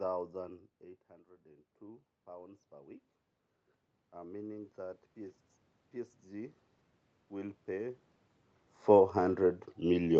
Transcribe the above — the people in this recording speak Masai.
napishana omiyai isiet o ipare te wiki neimanisha njere PSG kelak £ milioni